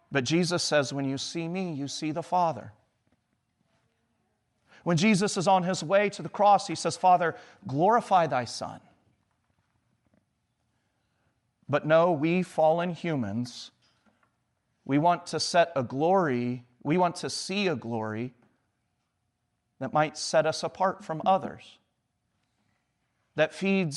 But Jesus says, When you see me, you see the Father. When Jesus is on his way to the cross, he says, Father, glorify thy Son. But no, we fallen humans, we want to set a glory, we want to see a glory that might set us apart from others, that feeds